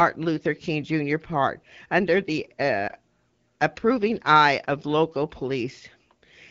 Martin Luther King Jr. Park under the uh, approving eye of local police.